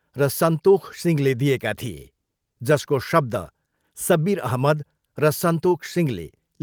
र सन्तोख सिंहले दिएका थिए, जसको शब्द सब्बिर अहमद र सन्तोख सिंहले